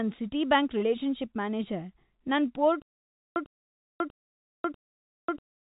ನನ್ Citibank relationship manager ನನ್ ಪೋರ್ಟ್‌ಫೋಲಿಯೋನ